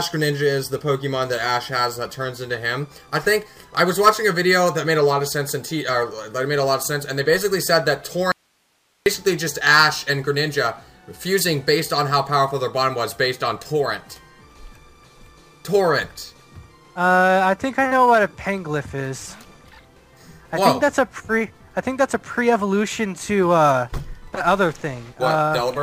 Greninja is, the Pokemon that Ash has that turns into him, I think I was watching a video that made a lot of sense and uh, that made a lot of sense, and they basically said that Torrent, basically just Ash and Greninja Refusing based on how powerful their bond was based on Torrent. Torrent. Uh, I think I know what a Panglyph is. I Whoa. think that's a pre. I think that's a pre-evolution to uh, the other thing. What? Uh, Delibird.